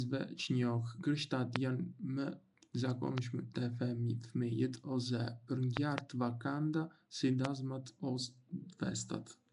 që njoh, gërshetat janë më të zakonshme te fëmijët ose për ngjarje të veçanta si dasmat ose festat.